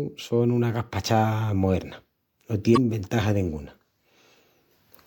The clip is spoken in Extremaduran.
son una gaspachá moerna, no tienin ventaja denguna.